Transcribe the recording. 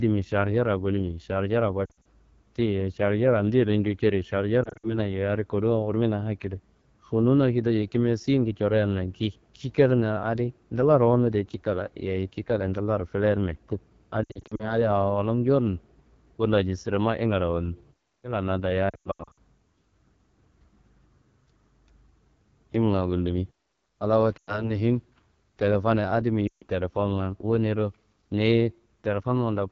dimi? Šaršerra konimi, šaršerra ako ti yeyi, šaršerra ndeyedo cutcerei? Šaršerra rimina yeyi adi kaduwa rimina akedo, fuwunun akedo yikimia suyingu coroya nanci. Cikalnga adi, nglaro wunude cikalla yeyi, cikalla ngillaro filermia cik adi yikimia awonun cuwurmia. Bundo aristrima ingaro awonu ingan dayia nglawo. Cunga gullimi, halas oke muhim telefonna adi muhim telefonnga, onero niyi telefonnumman ndoku